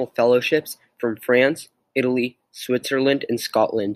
fellowships from France, Italy, Switzerland, and Scotland.